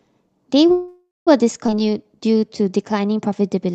they were discontinued due to declining profitability